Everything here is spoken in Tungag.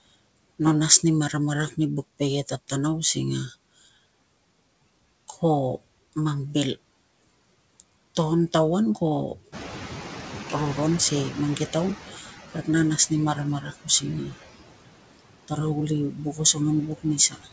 no nas ni maramarak ni buk pege ta taria using a ko mang bil. Togon tauan ko roron sikei mang ke taun parik na nas ni maramarak using a tara uli buk osongon vuk ani sa?